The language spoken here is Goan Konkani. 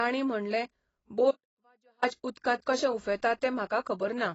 तांणी म्हणलें, बोट जहाज उदकांत कशें उफेंता तें म्हाका खबर ना.